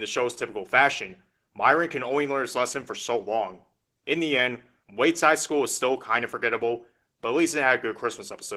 the show's typical fashion, Myron can only learn his lesson for so long. In the end, Wayside School is still kind of forgettable, but at least an good Christmas episode.